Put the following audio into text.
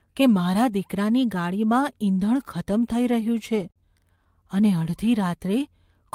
કે મારા દીકરાની ગાડીમાં ઈંધણ ખતમ થઈ રહ્યું છે અને અડધી રાત્રે